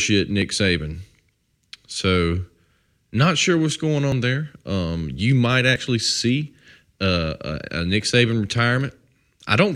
bullshit Nick Saban. So not sure what's going on there. Um, you might actually see uh, a, a Nick Saban retirement. I don't